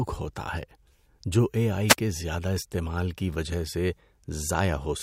دکھ ہوتا ہے جو اے آئی کے زیادہ استعمال کی وجہ سے ضائع ہو